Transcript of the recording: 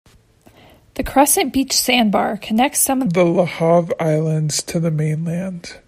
The Crescent Beach sand bar connects some of the LaHave Islands to the mainland.